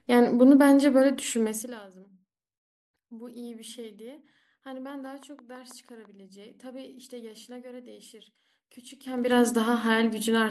Yani bunu bence böyle düşünmesi lazım. Bu iyi bir şey diye. Hani ben daha çok ders çıkarabileceği. Tabii işte yaşına göre değişir. Küçükken biraz daha hayal gücünü